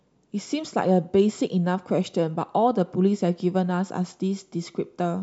it seems like a basic enough question but all the police have given us are these descriptor